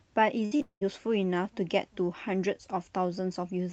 but is IT useful enough to get to hundreds of thousands of